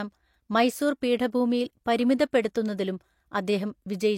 മൈസൂർ പീഠഭൂമിയിൽ പരിമിതപ്പെടുത്തുന്നതിലും അദ്ദേഹം വിജയിച്ചു.